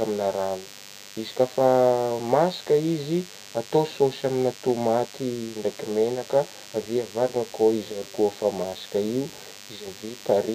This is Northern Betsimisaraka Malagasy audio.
amin'gna rano ,izy ka efa masaka izy atao saosy amin'gna tômaty ndraiky megnaka avy eo avarigna akeo zarikô efa masaka io izy avy eo pare